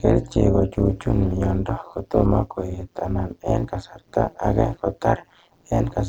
kerchek kochuchuch mioni kotomo koet anan ing kasarta agei kotar ing